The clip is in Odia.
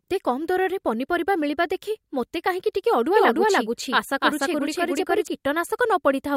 ଏତେ କମ୍ ଦରରେ ପନିପରିବା ମିଳିବା ଦେଖି ମୋତେ କାହିଁକି ଟିକେ ଅଡ଼ୁଆ ଲାଗୁଛି, ଆଶା କରୁଛି ଏଗୁଡ଼ିକରେ ଯେପରି କୀଟନାଶକ ନ ପଡ଼ିଥାଉ।